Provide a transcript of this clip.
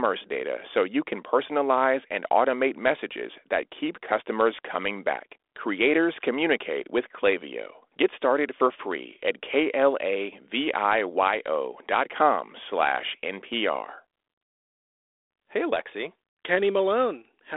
commerce data so you can personalize and automate messages that keep customers coming back. Creators communicate with Klaviyo. Get started for free at klaviyo dot com slash npr. Hey, Alexi. Kenny Malone.